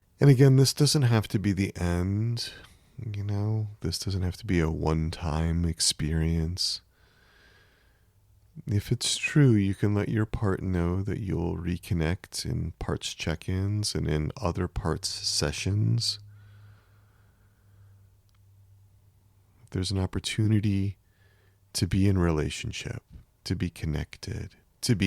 And again, this doesn't have to be the end, you know, this doesn't have to be a one time experience. If it's true, you can let your part know that you'll reconnect in parts check ins and in other parts sessions. There's an opportunity to be in relationship, to be connected, to be